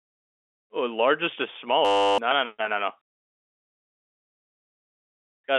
Oh, largest to smallest. No, no, no, no, no. It's gotta